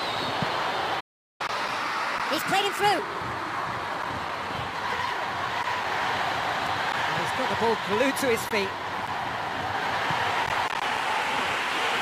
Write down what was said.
through. And he's got the ball glued to his feet. There